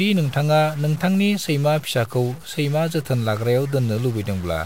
नोंथाङा नोंथांनि सैमा फिसाखौ सैमा जोथोन लाग्रायाव दोननो लुबैदोंब्ला